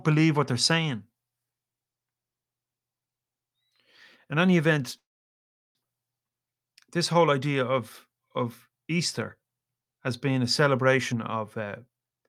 believe what they're saying. In any event, this whole idea of of Easter as being a celebration of uh,